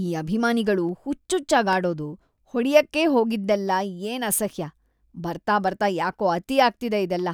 ಈ ಅಭಿಮಾನಿಗಳು ಹುಚ್ಚುಚ್ಚಾಗ್‌ ಆಡೋದು, ಹೊಡ್ಯಕ್ಕೇ ಹೋಗಿದ್ದೆಲ್ಲ ಏನ್‌ ಅಸಹ್ಯ! ಬರ್ತಾ ಬರ್ತಾ ಯಾಕೋ ಅತಿ ಆಗ್ತಿದೆ ಇದೆಲ್ಲ.